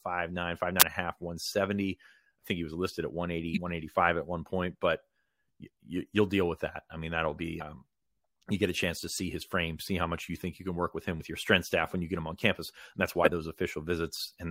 five nine, five nine and a half, one seventy. I think he was listed at 180, 185 at one point, but you, will deal with that. I mean, that'll be um, you get a chance to see his frame, see how much you think you can work with him with your strength staff when you get him on campus. And that's why those official visits and